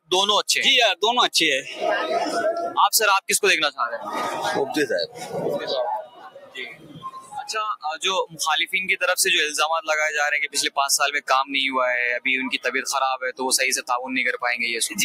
दोनों अच्छे हैं जी हाँ, दोनों अच्छे हैं आप सर आप किसको देखना चाह रहे हैं साहब जो मुखालिफिन की तरफ से जो इल्ज़ाम लगाए जा रहे हैं कि पिछले पाँच साल में काम नहीं हुआ है अभी उनकी तबीयत ख़राब है तो वो सही से ताउन नहीं कर पाएंगे ये जी